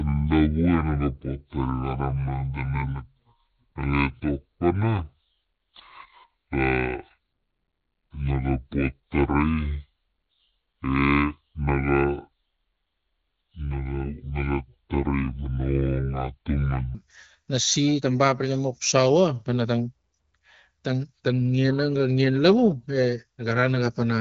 lavu e naga potarai gara malan tana nak etok pana ga naga po tarai e naga naga naga tarai pana ong? Atuman nasi tang bap riga moxusau o pana tang tang tang ian ang ga lan lavu e gara naga pana